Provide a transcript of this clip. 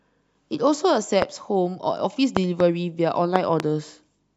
it also accepts home or office delivery via online orders